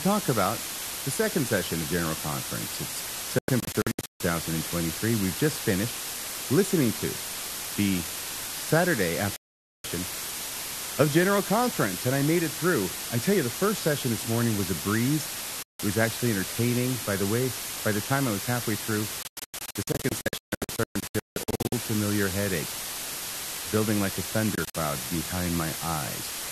talk about the second session of General Conference. It's September 30th, 2023. We've just finished listening to the Saturday afternoon session of General Conference, and I made it through. I tell you, the first session this morning was a breeze. It was actually entertaining. By the way, by the time I was halfway through the second session, I was starting to feel that old familiar headache building like a thundercloud behind my eyes.